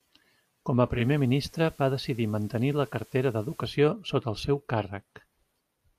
Com a primer ministre va decidir mantenir la cartera d'educació sota el seu càrrec.